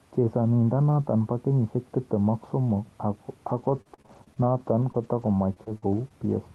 Chesanindenotok bo kenyisiek 23 akot notok kotokomachei kou PSG